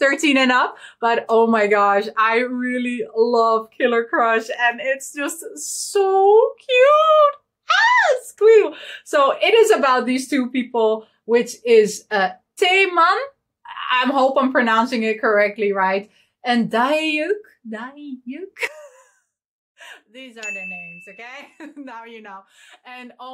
13 and up. But oh my gosh, I really love Killer Crush and it's just so cute. Ah, squeal. So it is about these two people, which is uh, Taeman. I hope I'm pronouncing it correctly, right? And Daeyuk, Daeyuk. These are their names, okay? now you know. And oh